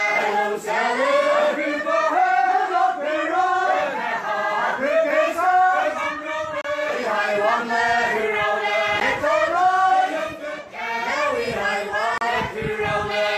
I'm leg.